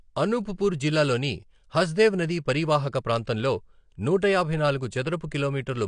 Anoop poor జిల్లాలోని హస్దేవ్ నది పరీవాహక ప్రాంతంలో నూట యాభై నాలుగు చదరపు కిలోమీటర్లు